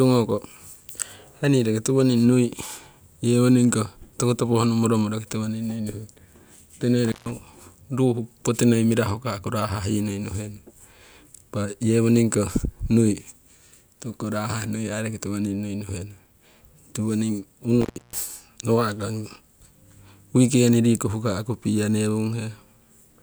goko aii nii roki tiwoning nui yewoning ko tokutopo honumoromo roki tiwoning nui nuhenong tikite ong ruu oh poti poti noi mirahu huka'ku rahah nui nuhenong impa yewoning ko nui toku ko rahah nui roki tiwoning nui nuhenong. Tiwoning nui, nawa'ko weekend riku huka'ku beer newunghe